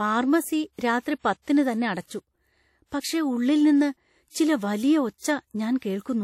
Pharmacy രാത്രി പത്തിന് തന്നെ അടച്ചു, പക്ഷേ ഉള്ളിൽ നിന്ന് ചില വലിയ ഒച്ച ഞാൻ കേൾക്കുന്നു.